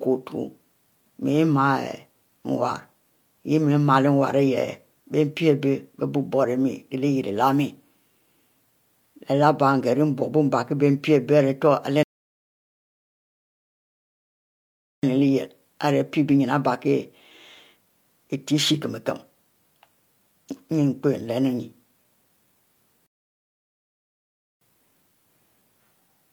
kwu mie mar nwarr ihieh mie marteh nwarr ihieh biempi abie bieh bu ro mie lyieh iluimieh leh-bie ngeh ni buib anbrikie bue mpi abie ari ipie benne aribiekie iteh shie ne|shie cen-cen ihieh pie mlehlumu kie gehkie pie chie |chie-chuni bie mpi adeh teh-teh leh fie na ihieh mie tukie leh wu mie ma nwrr teh mie maleh nwrr ihieh bie mpi ari biebiuro mieh leh lyele ileh mie leh-leh bie nghri biubo nbieri kie bie mpi aritur ilyium lehyele, ari pie benni ari biekie, iteh, sha ikinn-kinn